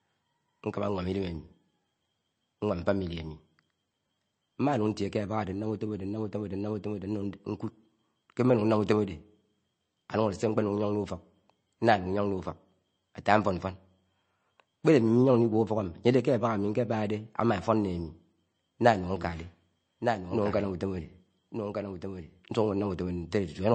nkámá nweim idém ami, ḿmá-nun-ntié ké Abák áde ñnám útọm ade núng nkúd ke menun nnam utọm ádé ánu̱n áde sé mḱpeyo̱ng, nyon ndi ufọk nnáyu̱n nyọn nli ufok atá nfo̱nfo̱n kpe̱de̱ ami nyọn nlígẃọ úfoḱ ámi áyéde ké Ábák ámi̱ nkébáhá de ámáfón, ṉne̱ ámi ntánún nká-dé núṉ nkénám út́o̱m ádé nsuk mmo nnam útọḿ ade ṉtélé tútú anye